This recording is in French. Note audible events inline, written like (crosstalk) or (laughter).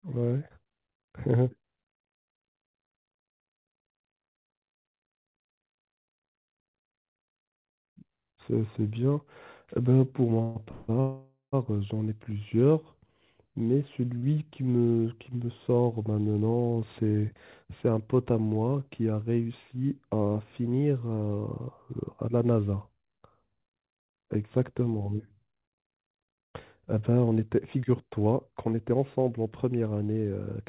Ouais. (laughs) C'est c'est bien. Eh ben, pour ma part, euh, j'en ai plusieurs, mais celui qui me, qui me sort maintenant, c'est, c'est un pote à moi qui a réussi à finir euh, à la NASA. Exactement. oui. Eh ben, on était, figure-toi qu'on était ensemble en première année euh,